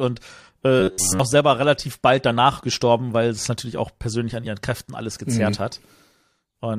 und äh, ist dann auch selber relativ bald danach gestorben, weil es natürlich auch persönlich an ihren Kräften alles gezerrt mhm. hat.